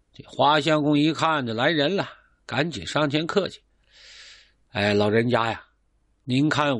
这花相公一看这来人了，赶紧上前客气：“哎，老人家呀，您看